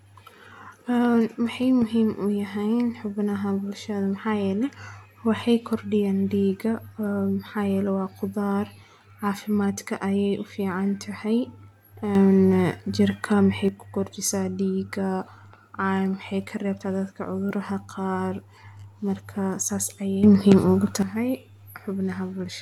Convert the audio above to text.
Maxay muhiim uyahaan hubnaha bulshada maxaayele waxey kordiyaan diiga maxaa yele waa qudhaar caafimadka ayeey ufiicantahy jirka maxey kukordisaa diiga maxey kareebta dadka cudhuraha qaar marka saas yey muhiim ugutahy xubnaha bulshada.